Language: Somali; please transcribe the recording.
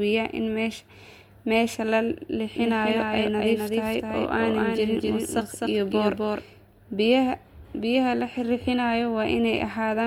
hubiyaa in meesha la lixinayo ay nadiif tahay oo aanay jirin wasakh iyo boodh. Riyaha la lixinayo waa inay ahaadaan